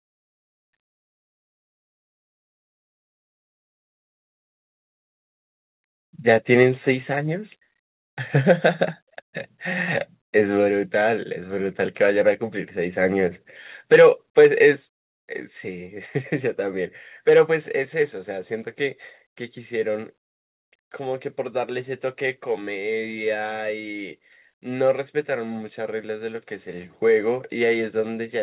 ¿Ya tienen seis años? Es brutal, es brutal que vayan a cumplir seis años. Pero pues es, eh, sí, yo también. Pero pues es eso, o sea, siento que, que quisieron como que por darle ese toque de comedia y no respetaron muchas reglas de lo que es el juego y ahí es donde ya